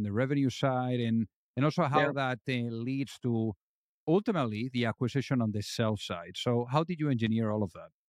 the revenue side, and and also how yep. that uh, leads to ultimately the acquisition on the sell side. So how did you engineer all of that?